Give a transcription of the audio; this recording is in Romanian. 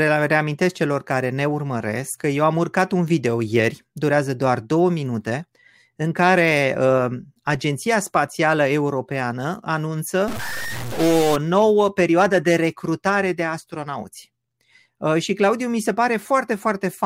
reamintesc celor care ne urmăresc că eu am urcat un video ieri, durează doar două minute, în care uh, Agenția Spațială Europeană anunță o nouă perioadă de recrutare de astronauți. Uh, și Claudiu mi se pare foarte, foarte